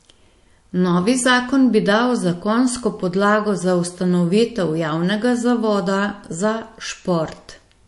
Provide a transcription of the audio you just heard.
Novi zakon bi dal zakonsko podlago za ustanovitev Javnega zavoda za šport.